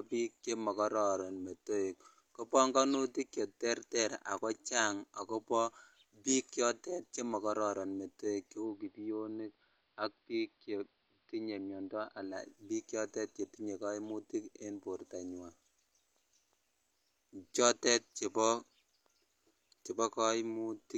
biik chemokororon metoek ko bong'onutik cheterter ak ko chang ak kobo biik chotet chon mokororon metoek cheuu kipionik ak biik chetinye miondo alaa biik chotet chetinye koimutik en bortanywan chotet chebo koimutik